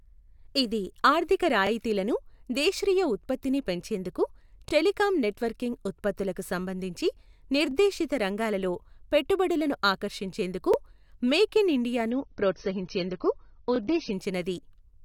ఇది ఆర్ధిక రాయితీలను దేశృయ ఉత్పత్తిని పెంచేందుకు, టెలికం నెట్వర్కింగ్ ఉత్పత్తులకు సంబంధించి నిర్డేశిత రంగాలలో పెట్టుబడులను ఆకర్షించేందుకు, మేక్ ఇన్ ఇండియాను ప్రోత్సహించేందుకు ఉద్దేశించినది.